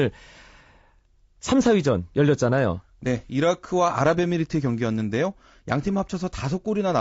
3, 4위전 열렸잖아요. 네, 이라크와 아랍에미리트의 경기였는데요. 양팀 합쳐서 다섯 골이나